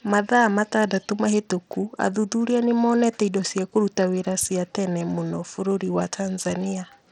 Mathaa matandatũ mahĩtũku athuthuria nĩ monete indo cia kũruta wĩra cia tene mũno bũrũri wa Tanzania.